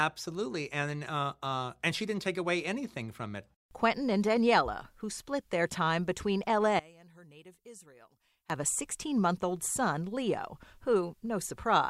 Absolutely, and uh, uh and she didn't take away anything from it. Quentin and Daniela, who split their time between LA and her native Israel, have a 16 month old son, Leo, who, no surprise,